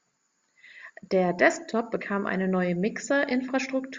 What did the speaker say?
Der Desktop bekam eine neue Mixer-Infrastruktur